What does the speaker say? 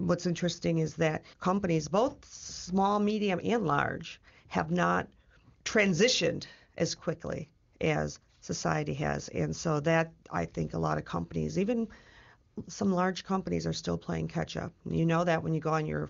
What's interesting is that companies, both small, medium, and large, have not transitioned as quickly as society has. And so that I think a lot of companies, even some large companies are still playing catch up. You know that when you go on your